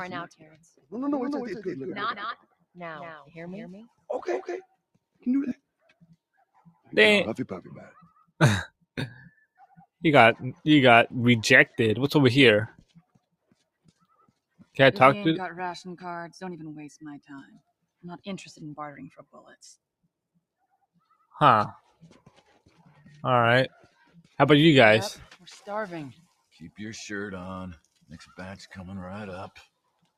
right now, Terrence. No, no, no. It's, it's good. Look, not the car. now. You hear me? Okay. You can do that. Damn. Huffy puppy about You got you got rejected. What's over here? Can I talk to? Got ration cards. Don't even waste my time. I'm not interested in bartering for bullets. Huh. All right. How about you guys? Yep, we're starving. Keep your shirt on. Next batch coming right up.